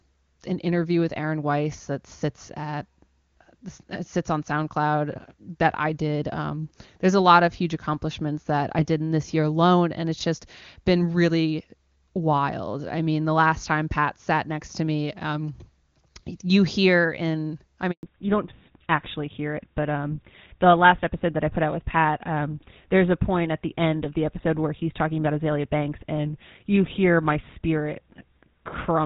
an interview with Aaron Weiss that sits at uh, sits on SoundCloud that I did. Um, there's a lot of huge accomplishments that I did in this year alone, and it's just been really wild. I mean, the last time Pat sat next to me, um, you hear in, I mean, you don't f- actually hear it, but um, the last episode that I put out with Pat, um, there's a point at the end of the episode where he's talking about Azealia Banks, and you hear my spirit